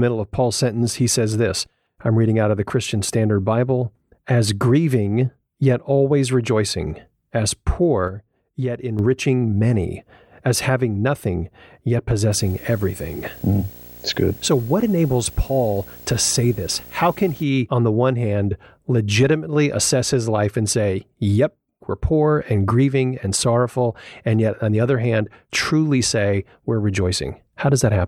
middle of Paul's sentence, he says this. I'm reading out of the Christian Standard Bible, as grieving, yet always rejoicing, as poor, yet enriching many, as having nothing, yet possessing everything. Mm. It's good. So, what enables Paul to say this? How can he, on the one hand, legitimately assess his life and say, yep, we're poor and grieving and sorrowful, and yet, on the other hand, truly say, we're rejoicing? How does that